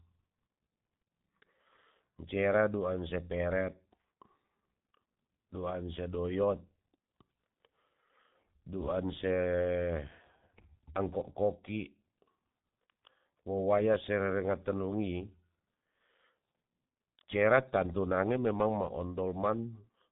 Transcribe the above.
jera duan se peret duan se doyot, duan se angk koki wo waya se rerengaten ungi cera tantu nange mamang ma ondol man